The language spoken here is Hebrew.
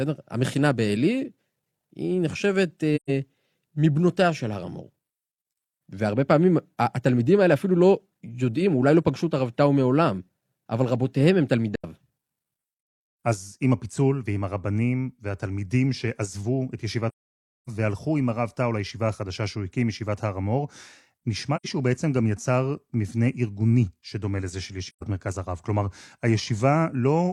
המכינה בעלי, היא נחשבת אה, מבנותיה של הר המור. והרבה פעמים התלמידים האלה אפילו לא יודעים, אולי לא פגשו את הרב טאו מעולם, אבל רבותיהם הם תלמידיו. אז עם הפיצול ועם הרבנים והתלמידים שעזבו את ישיבת והלכו עם הרב טאו לישיבה החדשה שהוא הקים, ישיבת הר המור, נשמע שהוא בעצם גם יצר מבנה ארגוני שדומה לזה של ישיבת מרכז הרב. כלומר, הישיבה לא